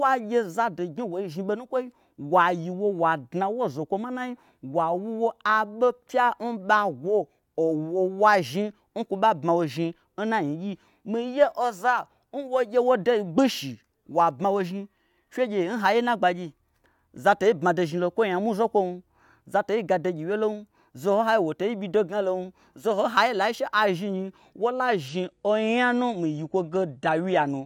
wagye zado gnyi woi zhni ɓonukwoi wa yiwo wadna wo zokwo manai wa wuwo aɓo pya nɓa gwo owo wa zhni nkwo ɓa bma wozhni nna nyigyi. Miye oza n wo gye wodei gbi shi wa bma wozhni fye gyeee n haiye nna gbagyi zatei bma do zhnilom kwo n. nyamwui zokwo zatei gado gyiwyelom zoho n hai wotei ɓyi do gnalom zoho nhaiye lai she azhi nyi wola zhni onya nu miyikwo ge dawyiya nu